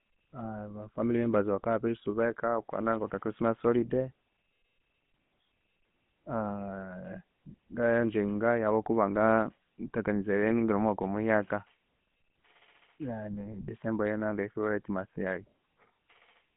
abafamily members bakababisubeka okwananga okwaka christmass holiday nga enjoyinga yu habokuba nga thakanizaya eribya ngingira omwamwaka omuhyaka nedecember ye favorite month yayi